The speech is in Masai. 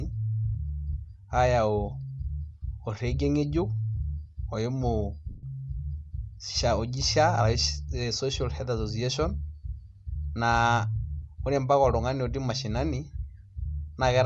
ayau orege ngejuk oimu sha e social health organisation naa ore ambaka oltungani otii mashinani na keeta